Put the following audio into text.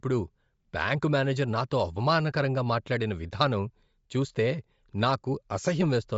Bank manager నాతో అవమానకరంగా మాట్లాడిన విధానం చూస్తే నాకు అసహ్యం వేస్తోంది.